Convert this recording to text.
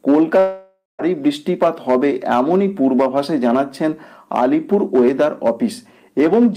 কলকাতাতেও ভারী বৃষ্টিপাত হবে এমনই পূর্বাভাসে জানাচ্ছেন আলিপুর ওয়েদার অফিস এবং